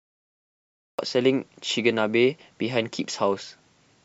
court selling Chigenabe behind Kip's house